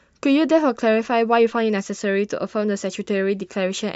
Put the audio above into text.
could you therefore clarify why you found IT necessary to affirm the statutory declaration and